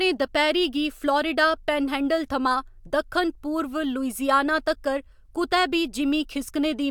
दपैह्‌‌री गी Florida panhandle थमां दक्खन पूर्व लुइसियाना तक्कर कुतै बी जिमीं खिस्कने दी